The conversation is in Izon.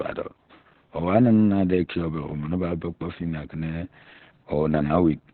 tuado owani nana neki yor be omene ba amini nanowei